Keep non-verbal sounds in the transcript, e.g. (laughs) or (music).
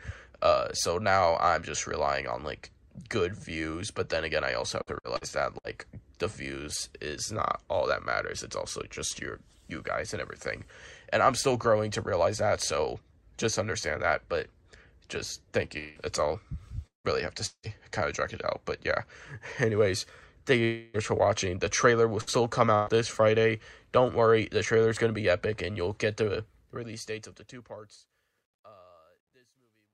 (laughs) uh, so now I'm just relying on like good views, but then again, I also have to realize that like the views is not all that matters. It's also just your you guys and everything. And I'm still growing to realize that, so just understand that, but just thank you. That's all really have to say. kind of drag it out, but yeah. (laughs) Anyways, thank you much for watching. The trailer will still come out this Friday. Don't worry, the trailer is going to be epic and you'll get to release dates of the two parts. Uh, this movie will still